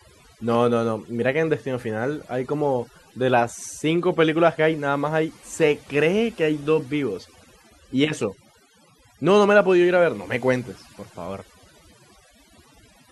No, no, no. Mira que en Destino Final hay como de las cinco películas que hay, nada más hay, se cree que hay dos vivos. Y eso. No, no me la he podido ir a ver. No me cuentes, por favor.